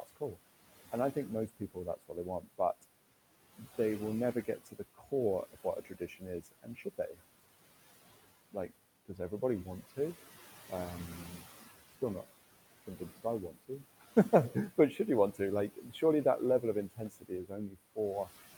cool. And I think most people, that's what they want, but they will never get to the core of what a tradition is, and should they? Like, does everybody want to? Um, still not convinced I want to. but should you want to? Like, surely that level of intensity is only for